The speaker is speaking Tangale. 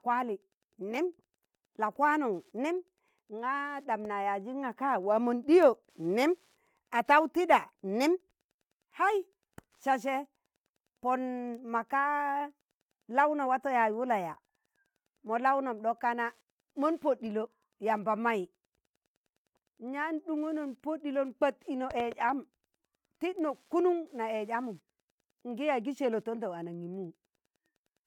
kwali nem, la kwanun nem, ng̣a ɗam na yaaziṇ ṇgaka waa mọ ɗiyo nẹm, ataụ tiɗa nẹm, hai! sa sẹ pọn maka laụnọ wato yaaz wụla yaa? mọ laụṇọm ɗok ka na mọn pod ɗilo yamba mai, nyaan ɗung̣uno npod ɗilo n'kwat ino eez am, tidno kunuṇ na eez amụm ngi yaaz gi sẹlo tondou anaṇgimu